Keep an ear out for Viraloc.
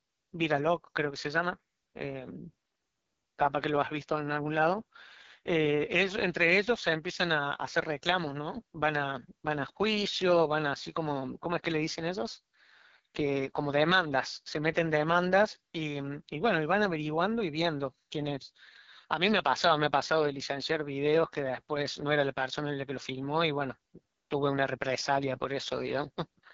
Viraloc, creo que se llama. Eh, capaz que lo has visto en algún lado, eh, ellos- entre ellos se empiezan a, a hacer reclamos, ¿no? Van a, van a juicio, van a así como, ¿cómo es que le dicen ellos? Que como demandas, se meten demandas y, y bueno, y van averiguando y viendo quién es. A mí me ha pasado, me ha pasado de licenciar videos que después no era la persona la que lo filmó y bueno, tuve una represalia por eso, digamos.